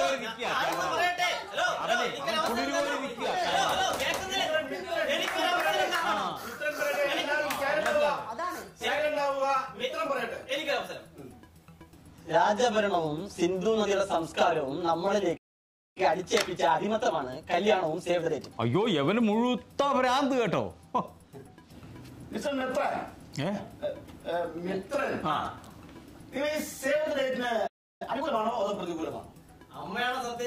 നിൽക്കുക കുളിരുപോലെ നിൽക്കുക രാജഭരണവും സിന്ധു നദിയുടെ സംസ്കാരവും നമ്മളിലേക്ക് അടിച്ചേൽപ്പിച്ച അടിമത്തമാണ് കല്യാണവും സേവ് അയ്യോ എവൻ മുഴുത്ത ഭ്രാന്ത് കേട്ടോ അമ്മയാണ് സത്യം